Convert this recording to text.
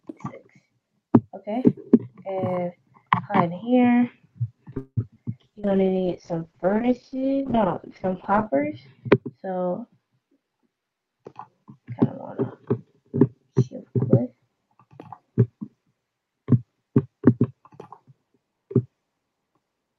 six. Okay, and hide here. You're gonna need some furnaces, no, some hoppers. So, kind of wanna